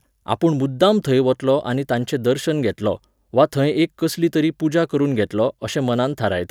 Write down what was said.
आपूण मुद्दाम थंय वतलों आनी ताचें दर्शन घेतलों, वा थंय एक कसली तरी पुजा करून घेतलों अशें मनांत थारायता.